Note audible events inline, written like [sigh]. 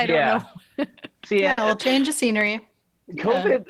i don't yeah. know [laughs] See, yeah, yeah uh, we'll change the scenery covid yeah